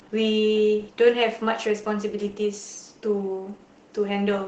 we don't have much responsibilities to to handle